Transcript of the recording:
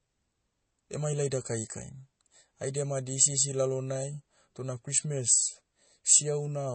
emailaida kahikahim. Haidia madi hisi isi lalonai, tona christmas, siahuna